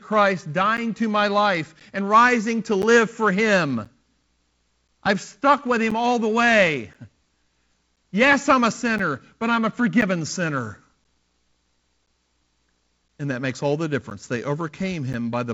Christ, dying to my life and rising to live for him. I've stuck with him all the way. Yes, I'm a sinner, but I'm a forgiven sinner. And that makes all the difference. They overcame him by the